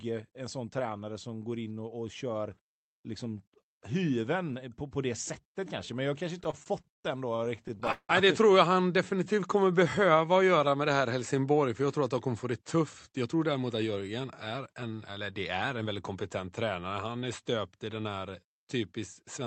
Jugge en sån tränare som går in och, och kör liksom hyven på, på det sättet kanske, men jag kanske inte har fått den då riktigt. Bra. Nej, det tror jag han definitivt kommer behöva göra med det här Helsingborg, för jag tror att de kommer få det tufft. Jag tror däremot att Jörgen är en, eller det är en väldigt kompetent tränare. Han är stöpt i den här typiskt